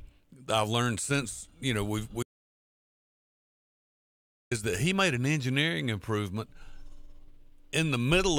I've learned since you know we've we've is that he made an engineering improvement in the middle